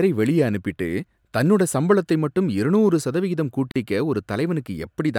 வெளியே அனுப்பிட்டு, தன்னோட சம்பளத்தை மட்டும் இருநூறு சதவிகிதம் கூட்டிக்க ஒரு தலைவனுக்கு எப்படித்தான்